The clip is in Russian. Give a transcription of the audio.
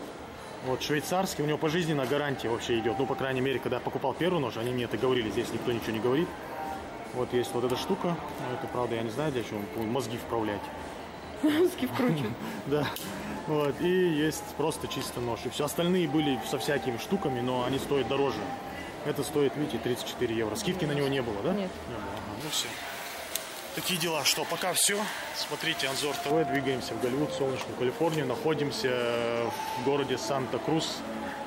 Вот швейцарский, у него пожизненно гарантия вообще идет. Ну, по крайней мере, когда я покупал первый нож, они мне это говорили, здесь никто ничего не говорит. Вот есть вот эта штука, ну, это правда, я не знаю, для чего мозги вправлять. Русский вкручен. Да. Вот, и есть просто чисто нож. И все остальные были со всякими штуками, но они стоят дороже. Это стоит, видите, 34 евро. Скидки на него не было, да? Нет. Не было. Ага, ну все. Такие дела, что пока все. Смотрите Анзор ТВ, двигаемся в Голливуд, солнечную Калифорнию. Находимся в городе Санта-Крус,